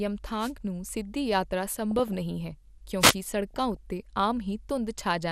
ਯਮਥਾਂਗ ਨੂੰ ਸਿੱਧੀ ਯਾਤਰਾ ਸੰਭਵ ਨਹੀਂ ਹੈ ਕਿਉਂਕਿ ਸੜਕਾਂ ਉੱਤੇ ਆਮ ਹੀ ਧੁੰਦ ਛਾਂ